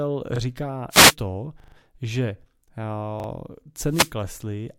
říká i to, že ceny klesly,